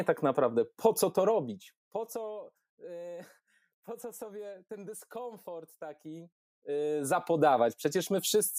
tak naprawdę. Po co to robić? Po co, yy, po co sobie ten dyskomfort taki e, zapodawać. Przecież my wszyscy,